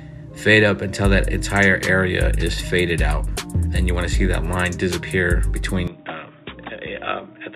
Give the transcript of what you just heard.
fade up until that entire area is faded out. And you wanna see that line disappear between uh, uh, at